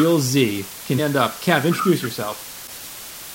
Z. Can stand up? Kev, introduce yourself.